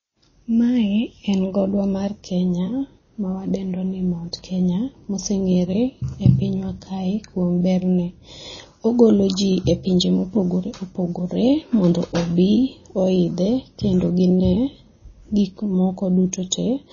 mae en gogo mar kenya ma wadendo ni mt.kenya ma ongere epinywa kae kuom berne ogolo ji e pinje mopogore opogore mondo obi oidhe kendo gine gik moko duto te